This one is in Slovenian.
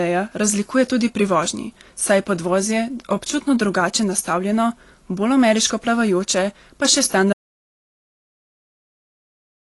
mondea razlikuje tudi pri vožnji, saj je podvozje občutno drugače nastavljeno, bolj ameriško plavajoče, pa še standardna